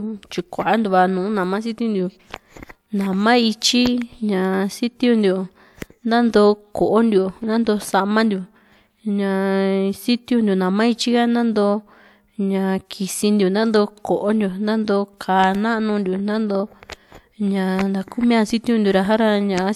tyi kuantua nùù nama ssitiuntiu nama ityi ña sitiuntiu nanto k´o ntiu nanto sama ntiu ñaa sitiuntiu nama ítyi ka nantoo ña kisintiu nanto kontiu nanto ka´a nanu ntiu, nantoo ñaa natukumia sitiuntiu ra sa´ra ña